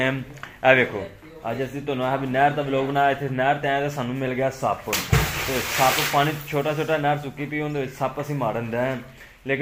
ਆ ਵੇਖੋ ਅੱਜ ਅਸੀਂ ਤੁਹਾਨੂੰ ਆ ਵੀ ਨਹਿਰ ਦਾ ਵਲੌਗ ਬਣਾਇਆ ਇੱਥੇ ਨਹਿਰ ਤੇ ਆਏ ਤਾਂ ਸਾਨੂੰ ਮਿਲ ਗਿਆ ਸੱਪ ਤੇ ਸੱਪ ਪਾਣੀ ਛੋਟਾ ਛੋਟਾ ਨਹਿਰ ਸੁੱਕੀ ਪੀ ਹੁੰਦੇ ਸੱਪ ਅਸੀਂ ਮਾਰਨ ਦੇ ਲੇਕਿਨ